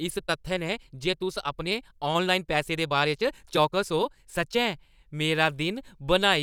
इस तत्थै ने जे तुस अपने ऑनलाइन पैसे दे बारे च चौकस ओ, सच्चैं मेरा दिन बनाई